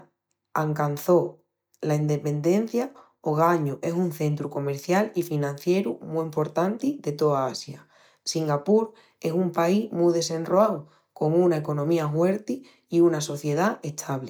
ancançó l endependencia. Ogañu es un centru comercial i financieru mu emportanti de toa Asia. Singapur es un país mu desenroau, con una economía huerti i una sociedá establi.